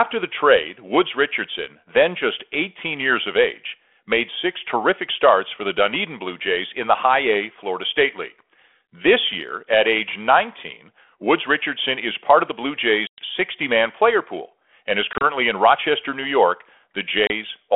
After the trade, Woods Richardson, then just 18 years of age, made six terrific starts for the Dunedin Blue Jays in the High A Florida State League. This year, at age 19. Woods Richardson is part of the Blue Jays' 60 man player pool and is currently in Rochester, New York, the Jays'